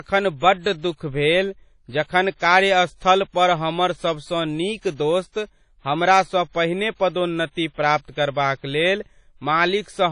तखन बड्ड दुख भेल जखन कार्यस्थल पर हमर सबसँ नीक दोस्त हमरासँ पहिने पदोन्नति प्राप्त करबाक लेल मालिकसँ